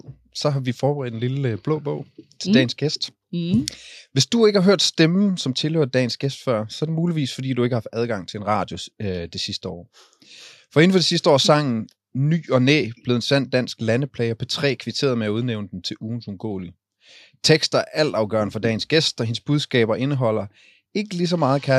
så har vi forberedt en lille øh, blå bog til mm. dagens gæst. Mm. Hvis du ikke har hørt stemmen, som tilhører dagens gæst før, så er det muligvis, fordi du ikke har haft adgang til en radio øh, det sidste år. For inden for det sidste års sangen ny og næ blevet en sand dansk landeplager. på tre kvitteret med at udnævne den til ugens ungåelig. Tekster er altafgørende for dagens gæst, og hendes budskaber indeholder ikke lige så meget